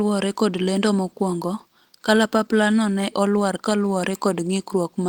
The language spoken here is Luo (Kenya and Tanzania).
kaluwore kod lendo mokwongo, kalapaplano ne olwar kaluwore kod ng'ikruok